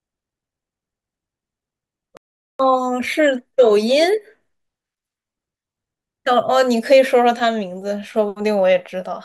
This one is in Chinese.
哦，是抖音，哦哦，你可以说说他名字，说不定我也知道